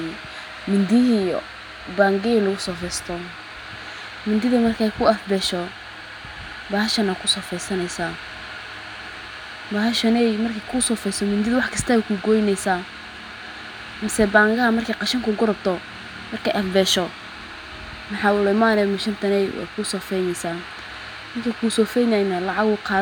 mindiyo baangeli u sofeesto? Mindiga markay ku afbeyso baaheshana ku sofeysaneysa. Baahesheenay markay ku sofeysan midid way kastoo ku goyneysa. Maase banga markay qashan ku korobto markay afbeyso. Maxaa la umaaniy mishinta bey ku sofiyeeneysan markay ku sofiyeena lacagu